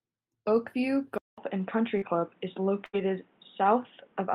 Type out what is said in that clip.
Oakview Golf and Country Club is located south of Altona.